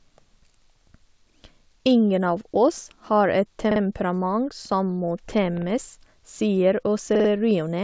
Ingen av oss har et temperament som må temmes, vsier Åse Riaunet.